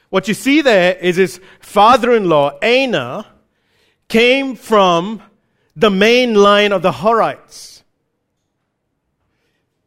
What you see there is his father in law, Anah, came from the main line of the Horites.